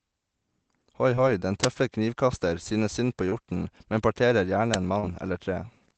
Hoi-hoi, den tøffe knivkaster synes synd på hjorten, men parterer gjerne en mann eller tre.